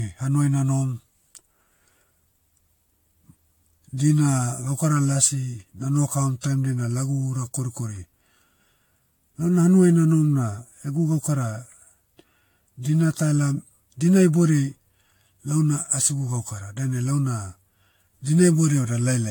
hanuai nanohom, dina gaukara lasi, nanoho kavam taim'diai na lagu ura korikori. Launa hanuai nanohom na, egu gaukara, dina ta elam- dina iboudei, launa asigu gaukara dainai launa, dina iboudei vada lailai